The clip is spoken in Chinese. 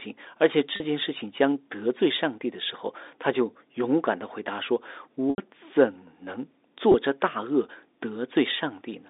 情，而且这件事情将得罪上帝的时候，他就勇敢的回答说：“我怎能做这大恶得罪上帝呢